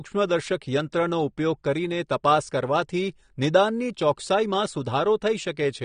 સૂક્ષ્મદર્શક યંત્રનો ઉપયોગ કરીને તપાસ કરવાથી નિદાનની ચોકસાઈમાં સુધારો થઈ શકે